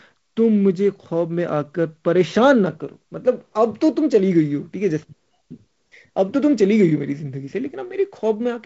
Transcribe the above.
तुम मुझे ख्वाब में आकर परेशान ना करो मतलब अब तो तुम चली गई हो ठीक है जैसे अब तो तुम चली गई हो मेरी जिंदगी से लेकिन अब मेरे ख्वाब में आके